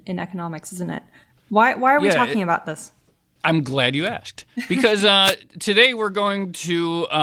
in economics, isn't it? Why why are we yeah, talking it, about this? I'm glad you asked because uh, today we're going to